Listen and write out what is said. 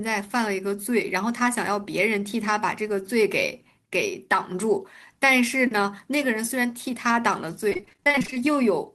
在犯了一个罪，然后他想要别人替他把这个罪给给挡住，但是呢，那个人虽然替他挡了罪，但是又有。